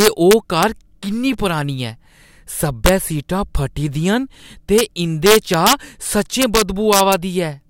ओह् कार किन्नी परानी ऐ। सब्भै सीटां फट्टी दियां न ते इंʼदे चा सच्चें बदबू आवा दी ऐ।